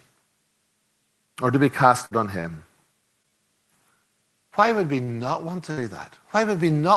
Or do we cast it on Him? Why would we not want to do that? Why would we not